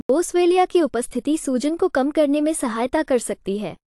बोसवेलिया की उपस्थिति सूजन को कम करने में सहायता कर सकती है